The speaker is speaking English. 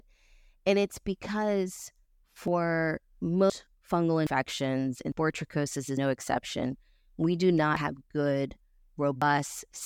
And it's because for most fungal infections, and sporotrichosis is no exception, we do not have good, robust,